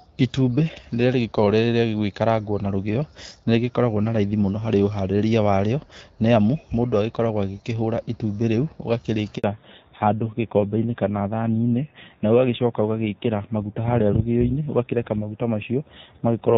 Itumbĩ rĩrĩa rĩgĩkoragũo rĩrĩa gũgĩkarangũo na rũgĩo, nĩ rĩgĩkoragũo na raithi harĩ ũharĩrĩria warĩo nĩ amu mũndũ agĩkoragũo agĩkĩhura itumbĩ rĩu, ũgakĩrĩkĩra handũ gĩkombe-inĩ kana thaani-inĩ na ũgagĩcoka ũgagĩkĩraa maguta harĩa rũgĩyo-inĩ. Ũgakĩreka maguta macio magĩkorũo